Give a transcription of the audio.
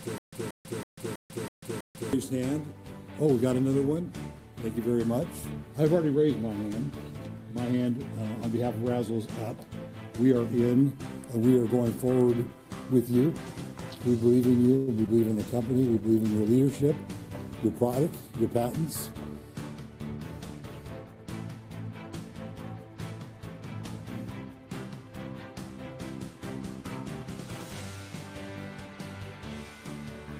raised hand. Oh, we got another one. Thank you very much. I've already raised my hand my hand uh, on behalf of Wrazel's up. We are in, and we are going forward with you. We believe in you. We believe in the company. We believe in your leadership, your product, your patents,